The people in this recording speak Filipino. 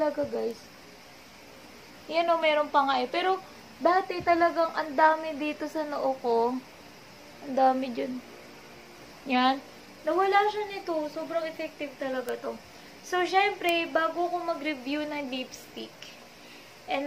talaga, guys, yun o, meron pa nga eh. Pero, dati talagang ang dami dito sa noo ko. Ang dami dyan. Yan. Nawala siya nito. Sobrang effective talaga to. So, syempre, bago ko mag-review ng lipstick and